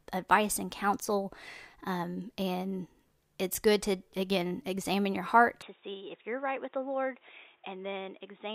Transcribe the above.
advice and counsel. Um, and it's good to, again, examine your heart to see if you're right with the Lord and then